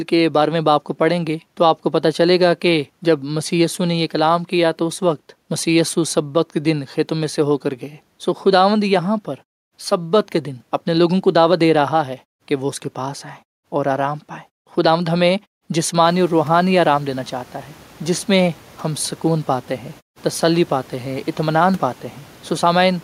کے بارہویں باپ کو پڑھیں گے تو آپ کو پتہ چلے گا کہ جب مسی نے یہ کلام کیا تو اس وقت مسی سبت کے دن خیتوں میں سے ہو کر گئے سو خداوند یہاں پر سبت کے دن اپنے لوگوں کو دعویٰ دے رہا ہے کہ وہ اس کے پاس آئیں اور آرام پائیں خداوند ہمیں جسمانی اور روحانی آرام دینا چاہتا ہے جس میں ہم سکون پاتے ہیں تسلی پاتے ہیں اطمینان پاتے ہیں سسامین